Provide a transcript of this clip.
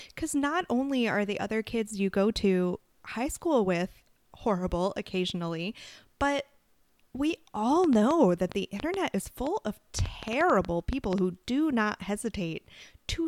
Because not only are the other kids you go to high school with horrible occasionally, but we all know that the internet is full of terrible people who do not hesitate to